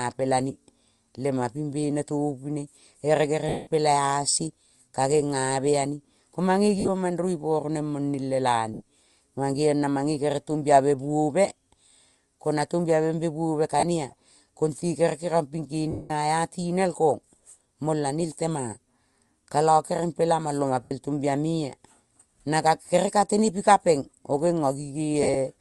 pela ne le ma ping bene tovu ne ere gerene pela-a se ka gengave ane. Ko mange mangivong mandrovi po roneng mone el lela Mangeong na mange kere tombiave buove ko na tombiave buove kane-a. Konte kere keriong ping kening a-a tinel kong molane el tema kala kerengpela mol oma pel tombia me-a. Na kere ka teme pikapeng o gengo gie